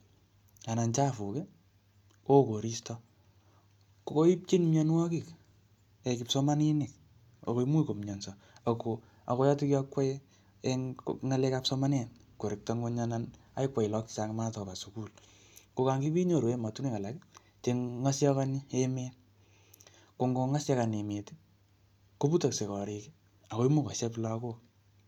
anna chafuk, koo koristo. Koipchini mianwogik kipsomaninik. Akoimuch komyanso. Ako yotokyo kwae eng ng'alekap somanet korekto ng'uny anan akoi kwae lagok chechang matkoba sugul. Ko ngakipinyoru emotuwek alak che ng'asiagani emet. Ko ngong'asiagan emet, kobutakse korik, akoimuch kosheb lagok.